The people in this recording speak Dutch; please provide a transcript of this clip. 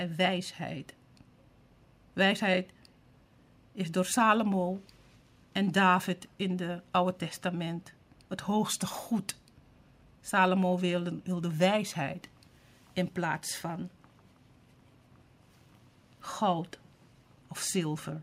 wijsheid. Wijsheid is door Salomo en David in het Oude Testament het hoogste goed. Salomo wilde, wilde wijsheid in plaats van goud of zilver.